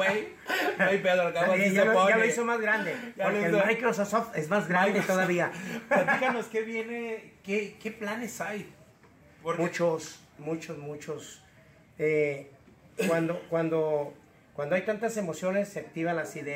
güey. ay Pedro, pedo, ya, lo, hizo más grande, el Microsoft es más grande todavía. Platícanos qué viene, qué, qué planes hay. Muchos, muchos, muchos. Eh, cuando, cuando, cuando hay tantas emociones, se activan las